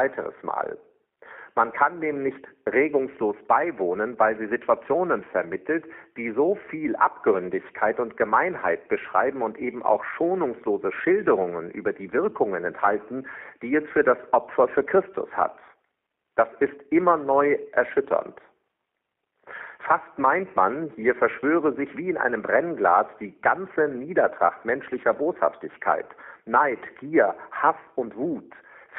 weiteres Mal. Man kann dem nicht regungslos beiwohnen, weil sie Situationen vermittelt, die so viel Abgründigkeit und Gemeinheit beschreiben und eben auch schonungslose Schilderungen über die Wirkungen enthalten, die es für das Opfer für Christus hat. Das ist immer neu erschütternd. Fast meint man, hier verschwöre sich wie in einem Brennglas die ganze Niedertracht menschlicher Boshaftigkeit, Neid, Gier, Hass und Wut,